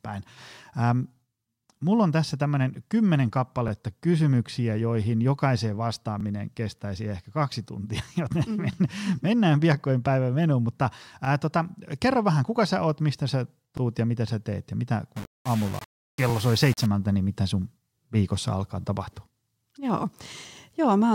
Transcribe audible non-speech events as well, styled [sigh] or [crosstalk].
edespäin. Äm, mulla on tässä tämmöinen kymmenen kappaletta kysymyksiä, joihin jokaiseen vastaaminen kestäisi ehkä kaksi tuntia, [laughs] joten mm. mennään viakkojen päivän menuun, mutta ää, tota, kerro vähän, kuka sä oot, mistä sä tuut ja mitä sä teet ja mitä kun aamulla kello soi seitsemältä, niin mitä sun viikossa alkaa tapahtua? Joo. Joo, mä